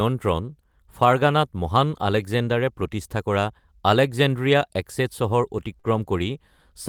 নিয়ন্ত্ৰণ, ফাৰ্গানাত মহান আলেকজেণ্ডাৰে প্ৰতিষ্ঠা কৰা আলেকজেণ্ড্ৰিয়া এস্কেট চহৰৰ অতিক্ৰম কৰি,